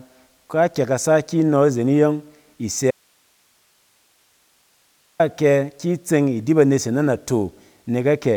kaakye kasa kin, nɔ nizen e yɔng, i se kaakyɛ ki itseng i di banet ba se ne nato mok akyɛ,